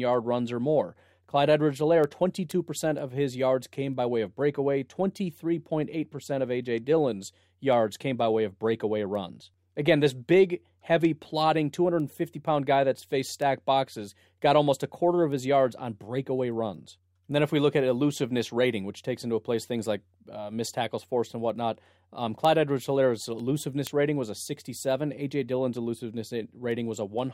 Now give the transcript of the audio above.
yard runs or more. Clyde Edwards Helaire, 22% of his yards came by way of breakaway. 23.8% of A.J. Dillon's yards came by way of breakaway runs. Again, this big, heavy, plodding 250 pound guy that's faced stacked boxes got almost a quarter of his yards on breakaway runs. And then if we look at elusiveness rating, which takes into place things like uh, missed tackles forced and whatnot, um, Clyde edwards Helaire's elusiveness rating was a 67. A.J. Dillon's elusiveness rating was a